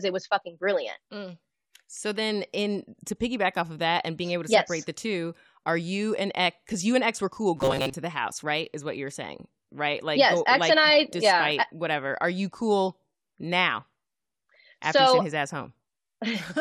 it was fucking brilliant. Mm. So then, in to piggyback off of that and being able to yes. separate the two, are you and X? Because you and X were cool going into the house, right? Is what you're saying, right? Like yes, go, X like, and I, despite yeah. whatever. Are you cool now? After so, sent his ass home. it,